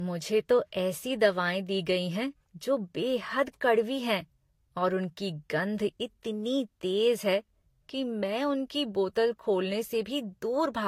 मुझे तो ऐसी दवाएं दी गई हैं जो बेहद कड़वी हैं और उनकी गंध इतनी तेज़ है कि मैं उनकी बोतल खोलने से भी दूर